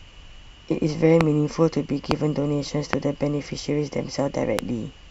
it is very meaningful to be giving donations to the beneficiaries themselves directly